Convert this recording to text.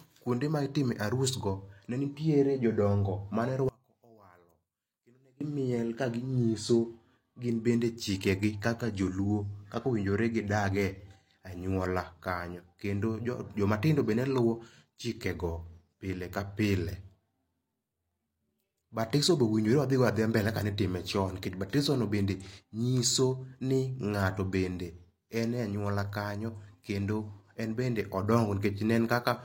kuonde mitime arus go ne nitiere jodongo mane rwako owalo kendo negimiel kaginyiso gin bende chikegi kaka joluo kaka owinjore gidage kaka anyuola kanyo, joma tindo be neluo chike go pile ka pile. Batiso be onego wadho go adhiya mbele. kaka nitime chon nikech batiso no bende nyiso ni ngato bende en e anyualo kanyo kendo en bende odongo nikech ne en kaka